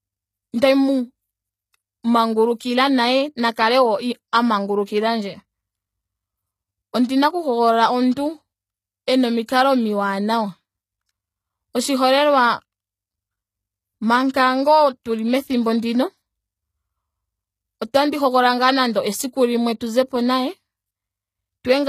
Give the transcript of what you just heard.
ndemu mangulukila. naye a na kale wo a mangulukilandje. Ondina oku hogolola omuntu ena omikalo omiiwanawa. Oshiholelwa manga ngaa tuli methimbo ndino otandi hogolola ngaa nando esiku limwe t uzepo naye tuye ngaa